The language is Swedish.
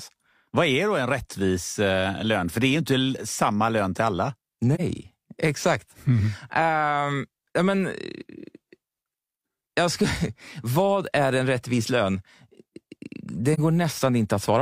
Vad är då en rättvis eh, lön? För det är ju inte samma lön till alla. Nej, exakt. Mm. Eh, men, jag ska, vad är en rättvis lön? Den går nästan inte att svara